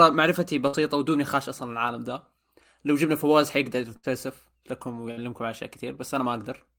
معرفتي بسيطه ودوني خاش اصلا العالم ذا لو جبنا فواز حيقدر يتفلسف لكم ويعلمكم اشياء كثير بس انا ما اقدر